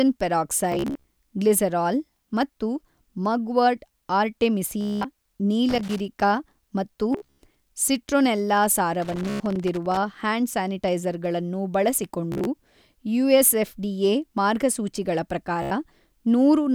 peroxide, glycerol, ಮತ್ತು mugwort Artemisia ನೀಲಗಿರಿಕಾ ಮತ್ತು ಸಿಟ್ರೊನೆಲ್ಲಾ ಸಾರವನ್ನು ಹೊಂದಿರುವ ಹ್ಯಾಂಡ್ ಸ್ಯಾನಿಟೈಜರ್ಗಳನ್ನು ಬಳಸಿಕೊಂಡು ಯುಎಸ್ಎಫ್ಡಿಎ ಮಾರ್ಗಸೂಚಿಗಳ ಪ್ರಕಾರ ಸಾವಿರ